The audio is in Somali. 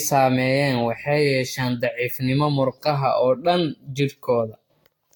saameeyeen waxay yeeshaan daciifnimo murqaha oo dhan jirkooda.